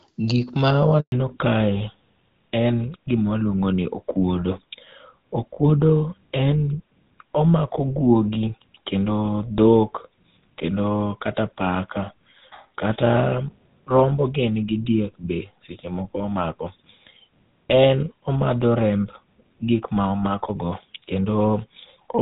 Gik ma waneno kae en gi ma waluongo ni okuodo. Okuode en omako guogi kendo dhok kendo kata paka kata rombo gini gi diek be seche moko omako. En omadho remb gik ma omako go kendo